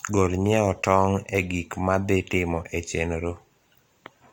gol nyieo tong` e gik madhi timo e chenro